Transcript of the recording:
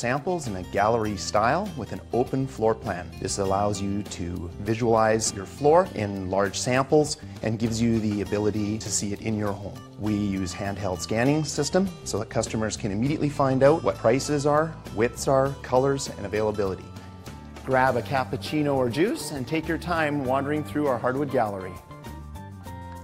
samples in a gallery style with an open floor plan. This allows you to visualize your floor in large samples and gives you the ability to see it in your home. We use handheld scanning system so that customers can immediately find out what prices are, widths are, colors, and availability. Grab a cappuccino or juice and take your time wandering through our hardwood gallery.